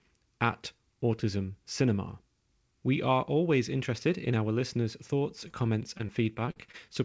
at autismcinema. We are always interested in our listeners' thoughts, comments, and feedback, so